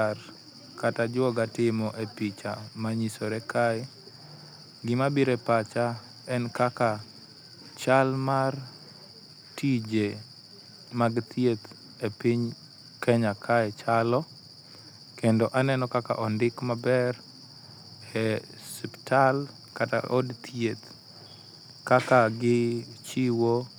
kata ajuoga timo e picha ma nyisore kae, gima biro e pacha kae en kaka chal mag tije mag thieth e piny mar Kenya kae chalo, kendo a neno kaka ondik maber e osiptal kata od thieth kaka gichiwo